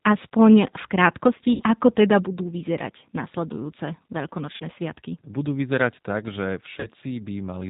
aspoň v krátkosti, ako teda budú vyzerať nasledujúce veľkonočné sviatky. Budú vyzerať tak, že všetci by mali